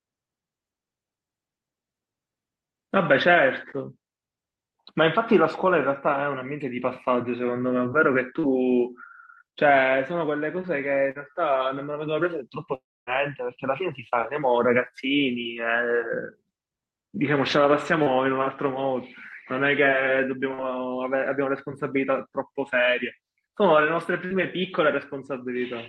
Vabbè, certo. Ma infatti la scuola in realtà è un ambiente di passaggio, secondo me, ovvero che tu, cioè, sono quelle cose che in realtà non me le vengono prese troppo seriamente, perché alla fine si sa, siamo ragazzini, eh, diciamo, ce la passiamo in un altro modo, non è che dobbiamo ave- abbiamo responsabilità troppo serie, sono le nostre prime piccole responsabilità.